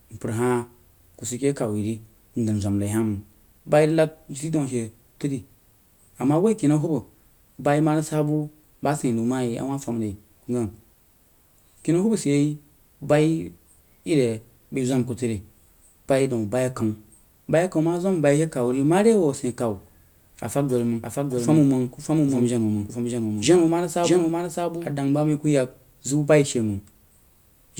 Mpər ha ku sid ke kawu ri ndan zwəm nai ha məng bayi rig nad jin daun ashe tri a ma woi kinnau bahubba bayi ma rig sa bu ba sein nau ma yi awah fəm ri ku yangha kinau hubba sid yei bayi iri bai zwəm kufri, bayi daun bayi akaunb bayi akawah ma zwəm bayi ke kawu wuh ri maa wuh asain kawu a fəg don məng ku fam wuh məng ku fəm jenna wu məng jenna wuh ma ng sa bu dəng bəg a bəg ku yak ziu bayi she məng